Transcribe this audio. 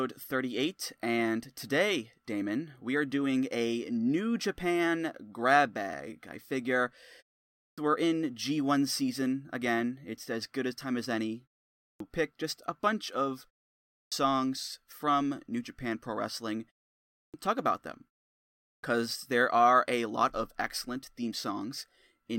38, and today, Damon, we are doing a New Japan grab bag. I figure we're in G1 season again, it's as good a time as any pick just a bunch of songs from New Japan Pro Wrestling talk about them. Because there are a lot of excellent theme songs in